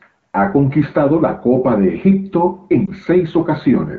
ha conquistado la Copa de Egipto en seis ocasiones.